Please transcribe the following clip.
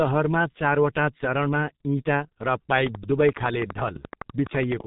सहरमा चारवटा चरणमा इँटा र पाइप दुबैखाले ढल बिछ्याइएको